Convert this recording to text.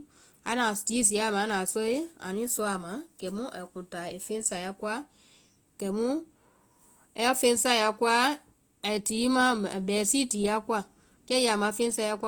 anda jiisie ama anda a sɔe, ani sɔa a ma kɛmu ai feŋ sá ya koa, kɛmu a feŋ sae ya koa ai ti bɛɛsii i ti ya koa. Kɛ hiŋi a ma feŋ sá ya koa,